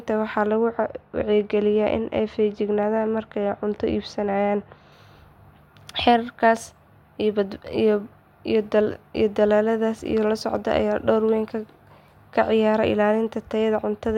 waxaa lagu wacyigeliyaa in ay feejignaadaan marka ay cunto iibsanayaan. Xeerarkaas iyo dadaallada la socda ayaa door weyn ka ciyaara ilaalinta tayada cuntada